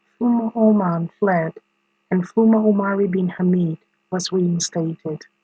Fumo Oman fled and Fumo 'Umari bin Hamid was reinstated.